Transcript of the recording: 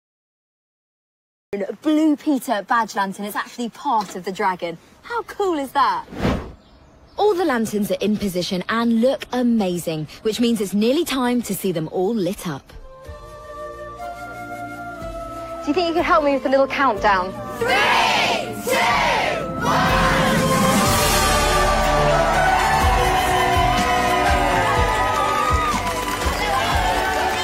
Peter. own Blue Peter badge lantern. It's actually part of the dragon. How cool is that? All the lanterns are in position and look amazing, which means it's nearly time to see them all lit up. Do you think you could help me with a little countdown? Three!